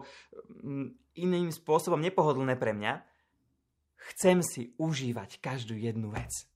mm, iným spôsobom nepohodlné pre mňa, chcem si užívať každú jednu vec.